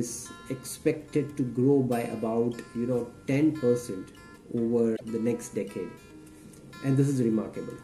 expected to grow by about you know 10% over the next decade and this is remarkable